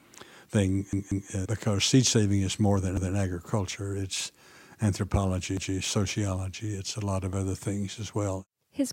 thing uh, because seed saving is more than agriculture. It's anthropology, sociology, it's a lot of other things as well. His